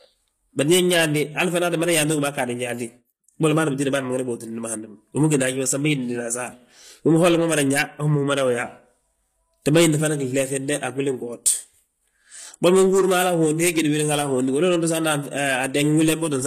Bari ñen yaandi hali fana ttim mada yaanti gobo aa ggaadi njaati, mboli bâan bitida bân ba ngina bóotidi mo hando mo; Wi ma gina haji ma sam bâyisdina asaar, wi ma holla mada yaa, hommu mada wi yaa. Te yísna leefinde a gwili giwoot, boli ma ungi húri mo hala ahondi he jédi wilin hala awondi, woledo uto saanti ateengi wili wembe uu ttin